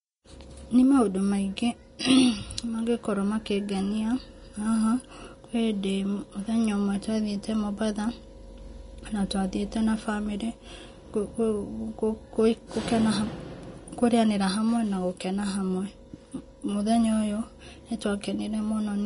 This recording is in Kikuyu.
Nĩ maũndũ maingĩ mangĩkorwo makĩngenia haha. He hĩndĩ mũthenya ũmwe twathiĩte mũmbatha na twathiĩte na bamĩrĩ kũ kũ kũkena hamwe kũrĩanĩra hamwe na gũkena hamwe . Mũthenya ũyũ nĩtwakenire mũnũ